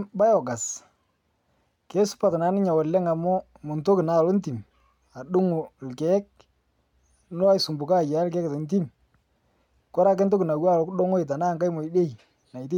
biogas, kesupat naa ninye oleng' amu mintoki naalo entim adung' ilkeek nilo aisumbuka ayiaaya ilkeek tentim. Kore ake ntoki napuo aaku eidong'oki tanaa ngai modioi naitai